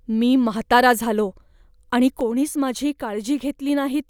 मी म्हातारा झालो आणि कोणीच माझी काळजी घेतली नाही